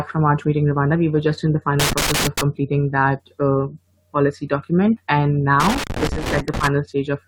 back from March meeting Rwanda, we were just in the final process of completing that uh, policy document, and now this is like the final stage of